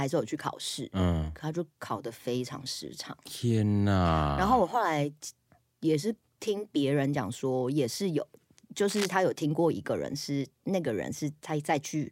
还是有去考试，嗯，可她就考的非常失常。天哪！然后我后来也是听别人讲说，也是有。就是他有听过一个人，是那个人是他在去